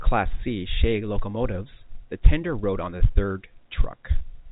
Class C Shay locomotives, the tender rode on the third truck.